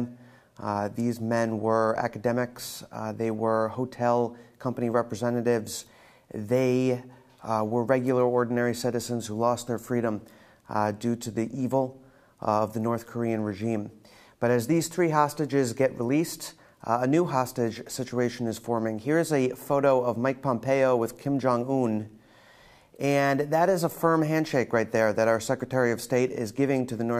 Uh, these men were academics, uh, they were hotel company representatives, they uh, were regular, ordinary citizens who lost their freedom uh, due to the evil of the North Korean regime. But as these three hostages get released, uh, a new hostage situation is forming. Here is a photo of Mike Pompeo with Kim Jong un. And that is a firm handshake right there that our Secretary of State is giving to the North